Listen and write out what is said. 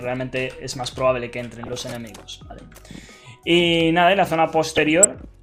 realmente es más probable que entren los enemigos, ¿vale? Y nada, en la zona posterior,